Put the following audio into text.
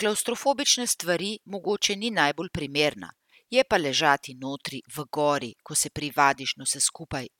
klavstrofobične stvar mogoče ni najbolj primerna, je pa ležati notri v gori, ko se privadiš na vse skupaj